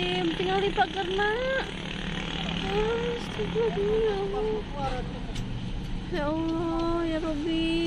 tinggal di Pak nak ah, Astagfirullahaladzim ya Allah ya Robi